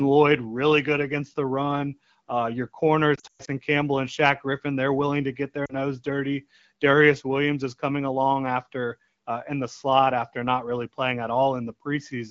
Lloyd really good against the run. Uh, your corners, Tyson Campbell and Shaq Griffin, they're willing to get their nose dirty. Darious Williams is coming along after uh, in the slot after not really playing at all in the preseason.